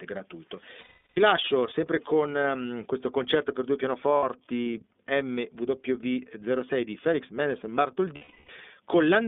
gratuito. lascio sempre con um, questo concerto per due pianoforti MWV06 di Felix Mendelssohn Bartoldi con